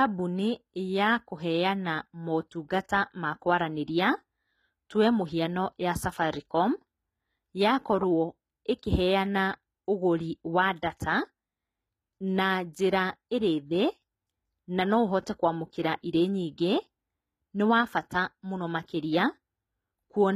kambuni ya kũheana motungata ma kwaranĩria, tuoe mũhiano ya safaricom yakorwo ĩkĩheana ũgũri wa ndata na njĩra ĩrĩ thĩ na no ũhote kwamũkĩra irĩ nyingĩ, nĩ wa bata mũno makĩria, kuona